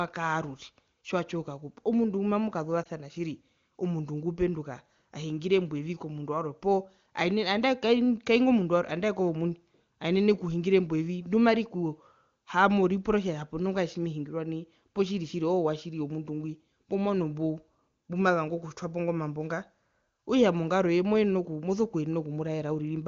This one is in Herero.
tjimwakaa rure tjiwatye okukakupwa omundu ngwi mamukazuvasana tjiri omundu ngupenduka ahingire embo evi komundu warwe poo andae kai kaingo mundu warwe andae kove omuni aenene okuhingira embo evi ndimarikuhaama oripura kutja hapo nongwae tjimehungirwa nai poo tjiri tjiri oowatjiri womundu ngwi poo mwano mbu mbumavanga okutwapo ingo mambo nga okutja mongaroye moenene oku moso kuyenena okumuraera uriri imba